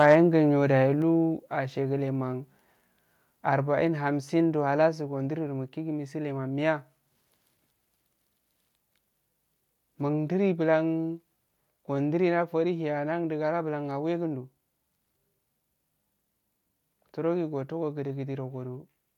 fahengiye nda aluuh arba ingham sindu halastsu gondiridu mukkigi mise leman mmiyya mundi fi bilan gon diri dahkferi hiya dandi gara bulan awegindu tsorogi gots gidigudi nogoda